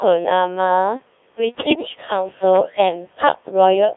Pernama British Council and Park Royal